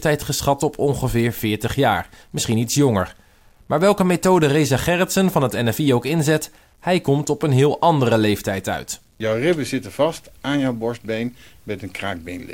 geschat op ongeveer 40 jaar, misschien iets jonger. Maar welke methode Reza Gerritsen van het NFI ook inzet, hij komt op een heel andere leeftijd uit. Jouw ribben zitten vast aan jouw borstbeen met een kraakbeenlip.